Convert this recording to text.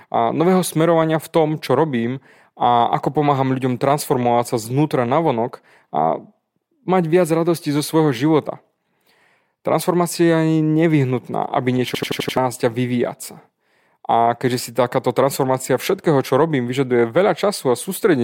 a nového smerovania v tom, čo robím a ako pomáham ľuďom transformovať sa znútra na vonok a mať viac radosti zo svojho života. Transformácia je nevyhnutná, aby niečo rásť a vyvíjať sa. A keďže si takáto transformácia všetkého, čo robím, vyžaduje veľa času a sústredenia,